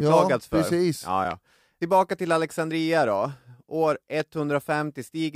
anklagats ja, för. Precis. Ja, ja. Tillbaka till Alexandria då. År 150 stiger